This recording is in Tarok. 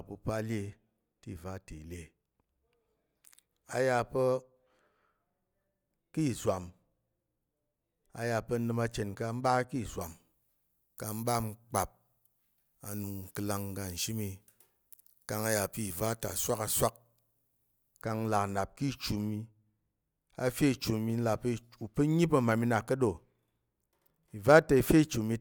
pa̱ u pa a le te ìva ta i le. A yà pa̱ ki izwam, a yàpa̱ nnəm ka ngga mɓa ki izwam kang mɓa nkpap anung nkəlang ga nzhi mi kang ìva ta swak a swak kand nlà nnap ki ichu mi a fe ichu mi nlà pa̱ upən nyi pa̱ mmami na ka̱t ɗo. Ìva ta i fe ichu mi